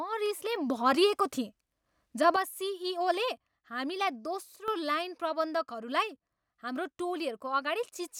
रिसले भरिएको थिएँ जब सिइओले हामीलाई, दोस्रो लाइन प्रबन्धकहरूलाई, हाम्रो टोलीहरूको अगाडि चिच्याए।